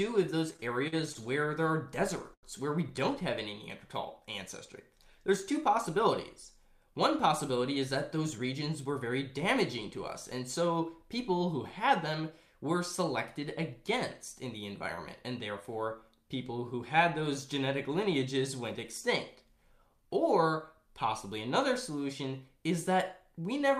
do with those areas where there are deserts, where we don't have any Neanderthal ancestry? There's two possibilities. One possibility is that those regions were very damaging to us, and so people who had them were selected against in the environment, and therefore people who had those genetic lineages went extinct. Or, possibly another solution, is that we never